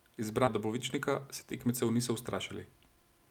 Izbranci Dobovičnika se tekmecev niso ustrašili.